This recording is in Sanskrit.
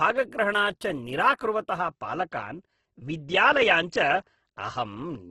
भागग्रहणात् च निराकुर्वतः पालकान्, विद्यालयान् च अहं